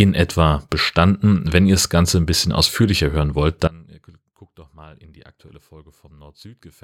in etwa bestanden. Wenn ihr das Ganze ein bisschen ausführlicher hören wollt,